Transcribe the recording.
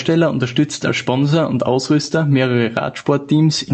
Hersteller unterstützt als Sponsor und Ausrüster mehrere Radsportteams in